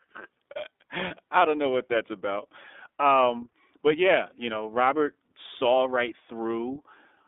I don't know what that's about. Um, but yeah, you know, Robert saw right through